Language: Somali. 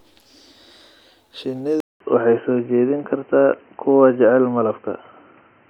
Shinnidu waxay soo jiidan kartaa kuwa jecel malabka.